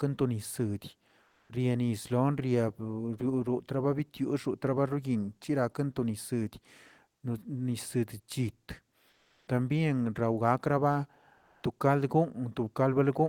kentonisyedi, rienislon riabu rurutraba bitiwllꞌ otra barrayint chirakan to nis- nis de chit también rawgakraba to kald goonꞌ, wo kald belꞌ